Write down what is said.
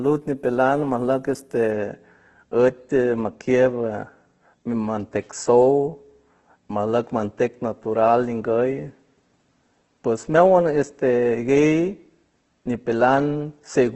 salud ni pelan masloc este utie maquiera min mantesous mloc mantec natural ningoy, pues meaguan este guey ñipeland